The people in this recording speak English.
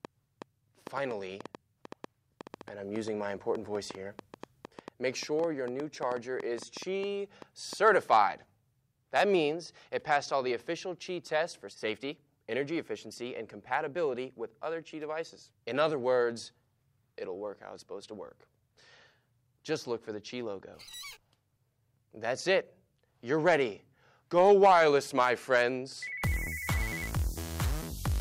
Finally, and I'm using my important voice here, make sure your new charger is Qi certified. That means it passed all the official Qi tests for safety, energy efficiency, and compatibility with other Qi devices. In other words, it'll work how it's supposed to work. Just look for the Qi logo. That's it. You're ready. Go wireless, my friends.